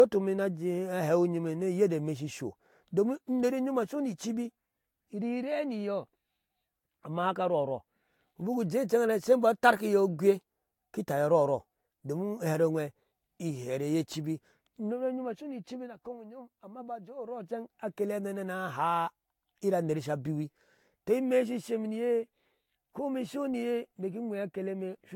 iyotuk ime na hewiyim nu yeremeh shinso uneryer asho nn sai chibi rire riyo, amma haka rorou buku jeh inchen sai bo tarkiye ogei kita iye a roro, domin hero whe here e chibi uneryon asho ni cibi na kowayom amma bika jeh orooh akeleye nene haa oyera aner sha biwi, to iineh shi sheme niya ko me ishoniye ki wehe akeleme